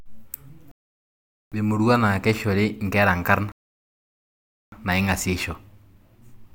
Emurua naa keishori nkera nkarn naingaseisho.